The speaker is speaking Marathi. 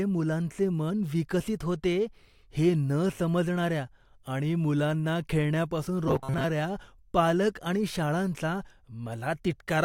मुलांचे मन विकसित होते हे न समजणाऱ्या आणि मुलांना खेळण्यापासून रोखणाऱ्या पालक आणि शाळांचा मला तिटकारा